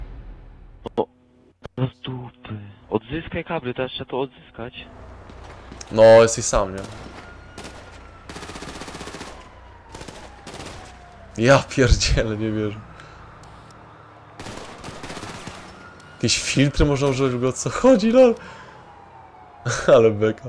No, no dupy. Odzyskaj kabry, teraz trzeba to odzyskać. No, jesteś sam, nie? Ja pierdzielę, nie wierzę. Jakieś filtry można użyć, go co chodzi, lol. Ale beka.